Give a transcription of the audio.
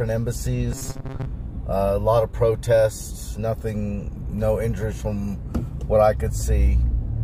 embassies. Uh, a lot of protests, nothing, no injuries from what I could see.